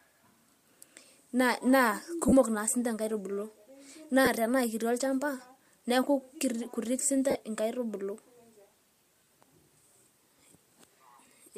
naa kumok sininche inkaitubbulu naa tenaa kiti olchamba neku kutik inkaitubulu.